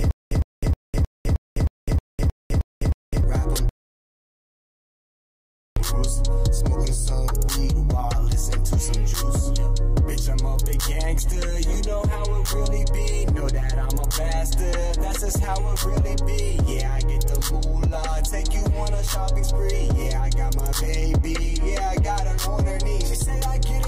really be.